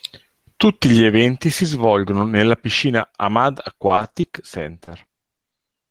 Tutti gli eventi si svolgono nella piscina Hamad Aquatic Centre.